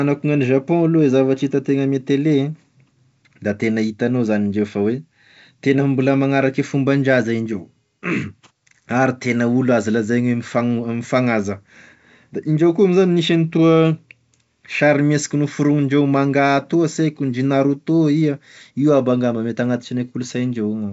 akoa gn'agne Japon aloha e zavatra hitantena ame tele da tena hitanao zany indreo fa hoe tena mbola magnaraky e fomban-draza indreo ary tena olo azo lazaigny mifagno- mifagnaza, da indreo koa moa zany nisy agn'itoa sarimesiky noforonindreo mangà toa sy aiko, ndry Naruto iha, io aby angamba mety agnaty isagne kolosaindreo io gnao.